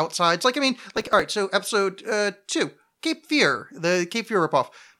outsides. Like I mean, like all right, so episode uh, two, Cape Fear, the Cape Fear ripoff.